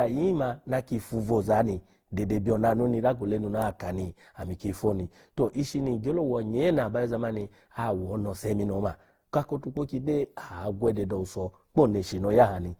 ayin ma na kifu bwo ozani dede byoni ana ni ra gole nu no oya ka na ami ki fo ni. To ishini ngyolo wa na aba yoza mani awo onose mini oma. Ako otukpokyi aha gwede do owuso ko oza neshi no oyaha ni.